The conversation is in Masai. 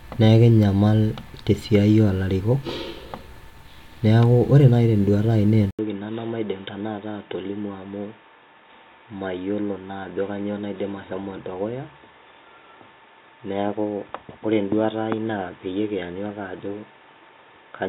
neekinyamal te siai oo larikok neaku ore naaji te duata ai na etoki ina nemaidim tenakata atolimu amu mayiolo naa ajo kainyioo naidim ashomo dukuya neaku ore enduata ai naa peekianyu peeliki iyiok ajo